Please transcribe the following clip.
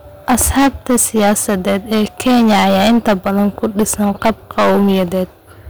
Axsaabta siyaasadeed ee Kenya ayaa inta badan ku dhisan qaab qowmiyadeed.